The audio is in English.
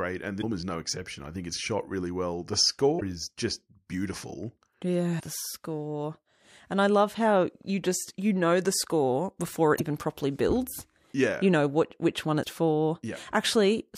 great, and film is no exception. I think it's shot really well. The score is just beautiful. Yeah, the score. And I love how you just you know the score before even properly builds. Yeah. You know what which one for. Yeah. Actually,